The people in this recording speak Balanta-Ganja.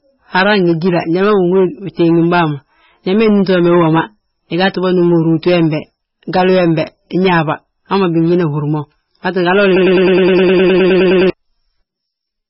Hara ngi jíla njali ma binhúri biteengim bàa ma? Njali ma unnúmtibe wii woma, ugaata bà númi rúuti wembe, ghali wembe uñaabà. Hamma bigina húr mo, waatinga haloolo